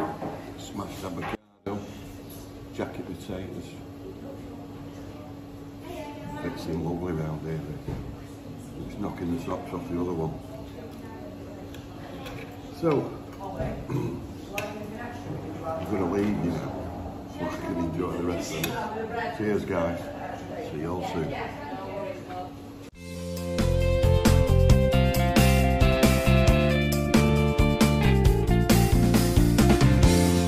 smashed avocado, jacket potatoes. Fixing lovely round here. It's knocking the socks off the other one. So, I'm going to leave you now so I can enjoy the rest of it. Cheers guys, see you all soon.